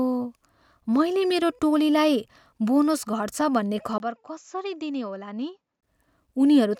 मैले मेरो टोलीलाई बोनस घट्छ भन्ने खबर कसरी दिने होला नि? उनीहरू